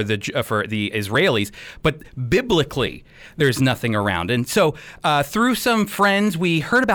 the, uh, for the Israelis, but biblically, there's nothing around. And so uh, through some friends, we heard about